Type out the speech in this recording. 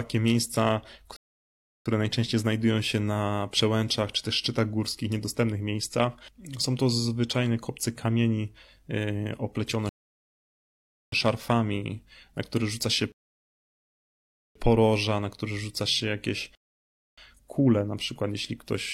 takie miejsca, które najczęściej znajdują się na przełęczach czy też szczytach górskich, niedostępnych miejscach. Są to zwyczajne kopce kamieni e, oplecione szarfami, na które rzuca się poroża, na które rzuca się jakieś kule, na przykład jeśli ktoś